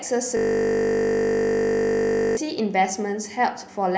taxes equity investments held for